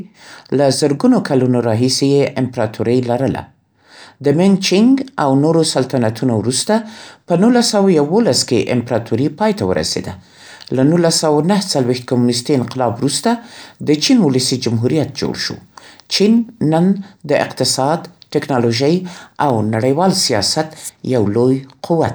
له زرګونو کلونو راهیسې یې امپراتورۍ لرله. د منګ، چینګ او نورو سلطنتونو وروسته، په نولس سوه او یوولس کې امپراتوري پای ته ورسېده. له نولس سوه او نه څلوېښت کمونیستي انقلاب وروسته، د چین ولسي جمهوریت جوړ شو. چین نن د اقتصاد، تکنالوژۍ او نړیوال سیاست یو لوی قوت